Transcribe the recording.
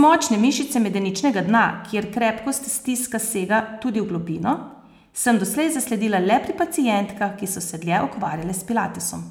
močne mišice medeničnega dna, kjer krepkost stiska sega tudi v globino, sem doslej zasledila le pri pacientkah, ki so se dlje ukvarjale s pilatesom.